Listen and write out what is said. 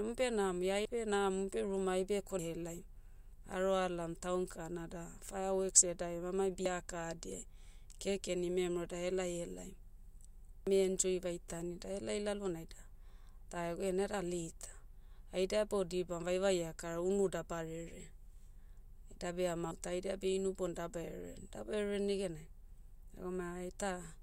umi beh nam ie aibe namo, umbeh ruma aibe koneai helai, aroa laom town kana da fireworks edaem amai bia kahadiai, kekeni memero da helai helaim. ame enjoy vaitani da helai lalonai da, da eg nada late. Haida beh odibam vaevae akara unu daba rere. Haidabe amauta haidia einu bon daba ere. Daba ere negenai, houna aita,